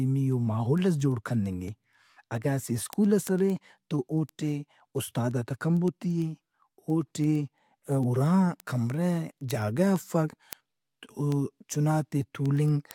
تعلیمیئو ماحولس جوڑ کننگہِ۔ اگہ اسہ سکول ئس ارے تو اوڑے استادات آ کمبوتی اے، اوٹے اُرا، کمرہ، جاگہ افک۔ او چنات ئے تُولنگ